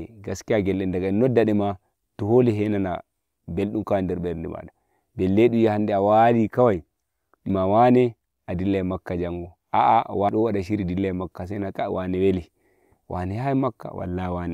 gaskiya gelleɗe gam eɗum nodda ɗema to hollai sai nana mbeldum kawai nder berde mun balle dum yi'a hande a wali kawai ɗun yima wane a dillai makkah jango a'a wane don wada shiri dillai makkah sai nana kai wane weli wane yahai makkah wallahi wane